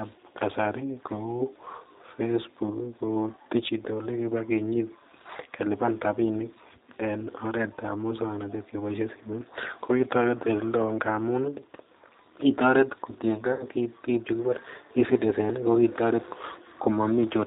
kasari kou facebook, kou digital kibakinyit kelipan rapinik en muswoknotet keboisien simoit ko kitoret eleo ngamun ii kitoret kotiengee kiib chekibore e-citizen ko kitoret komomii